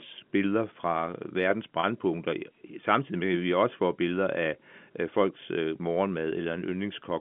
Jans billeder fra verdens brandpunkter, samtidig med, at vi også får billeder af øh, folks øh, morgenmad, eller en yndlingscocktail,